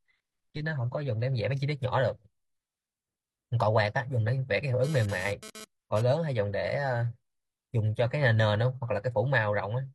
chứ nó không có dùng để vẽ mấy chi tiết nhỏ được Còn cọ quạt á dùng để vẽ cái hiệu ứng mềm mại cọ lớn hay dùng để à, dùng cho cái nền nền không hoặc là cái phủ màu rộng á